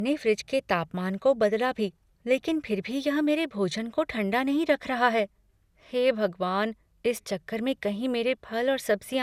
Fridge के तापमान को बदला भी लेकिन फ़िर भी यह मेरे भोजन को ठंडा नहीं रख रहा है। हे भगवान! इस चक्कर में कहीं मेरे फल और सब्ज़ियाँ